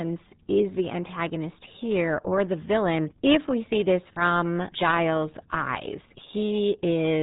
is the antagonist here or the villain if we see this from Giles' eyes. He is